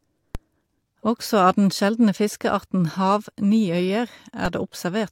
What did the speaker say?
Også av den sjeldne fiskearten "hav-niøyer" er det observert